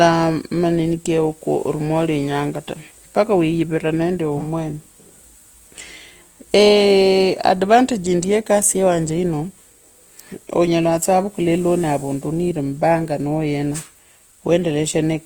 manini kewawo koo oli mwelenyaanga ta. paka wuuyirira newe omwene advantage yindi ye kasi ye wanje yino onyela wetsya